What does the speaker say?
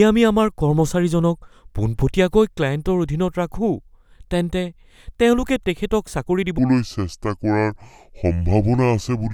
আমি আমাৰ কৰ্মচাৰীজনক পোনপটীয়াকৈ ক্লায়েণ্টৰ অধীনত ৰাখোঁ তেন্তে তেওঁলোকে তেখেতক চাকৰি দিবলৈ চেষ্টা কৰাৰ সম্ভাৱনা আছে